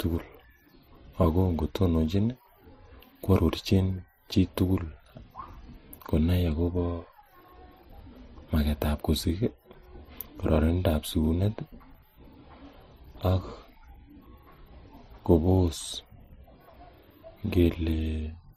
tugul. Ako ngo tononchin ko arorchin chi tugul ko nai akopa maket ap kusik i, kararanindoap sikunet ak kopos ngele